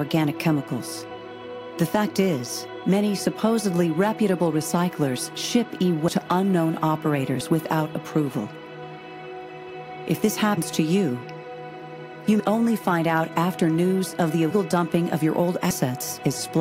organic chemicals. The fact is, many supposedly reputable recyclers ship e waste to unknown operators without approval. If this happens to you, you only find out after news of the illegal dumping of your old assets is